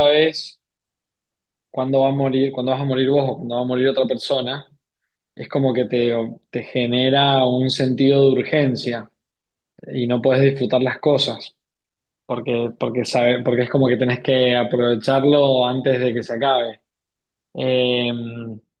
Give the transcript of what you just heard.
sabés cuándo va a morir, cuándo vas a morir vos o cuándo va a morir otra persona, es como que te, te genera un sentido de urgencia y no puedes disfrutar las cosas. porque, porque, sabe, porque es como que tenés que aprovecharlo antes de que se acabe. Eh,